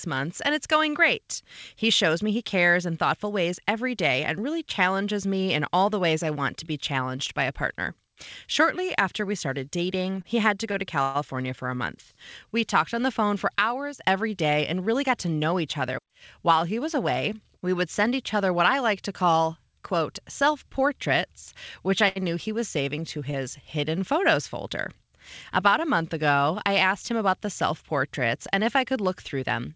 months and it's going great. He shows me he cares in thoughtful ways every day and really challenges me in all the ways I want to be challenged by a partner. Shortly after we started dating, he had to go to California for a month. We talked on the phone for hours every day and really got to know each other. While he was away, we would send each other what I like to call quote, self portraits, which I knew he was saving to his hidden photos folder. About a month ago, I asked him about the self portraits and if I could look through them.